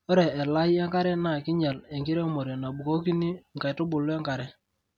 Ore elaii enkare na kinyal enkiremore nabukokini nkaitubulu enkare.